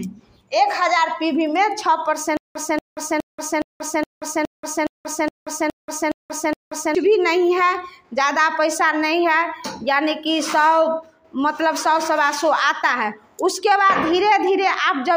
एक हज़ार पी में छः परसेंट भी नहीं है ज़्यादा पैसा नहीं है यानी कि सौ मतलब सौ सवा सौ आता है उसके बाद धीरे धीरे आप जब